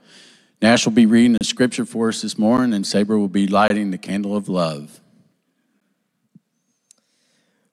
Nash will be reading the scripture for us this morning, and Sabra will be lighting the candle of love.